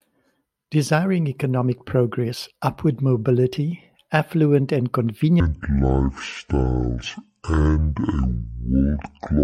Desiring economic progress, upward mobility, affluent and convenient lifestyles and a 'world-class'